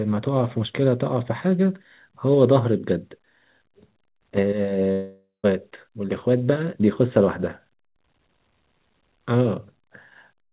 ما تقع في مشكلة تقع في حاجة هو ظهر بجد آه والاخوات والاخوات بقى دي قصة لوحدها اه